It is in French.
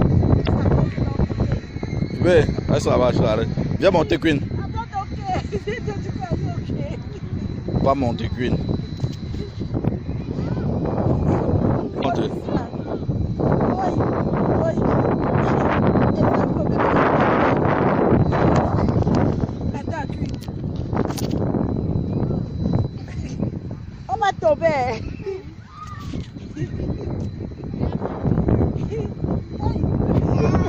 Oui, elle ça va, je l'arrête. Viens monter, Queen. Ah va monter, Queen. Muito bem.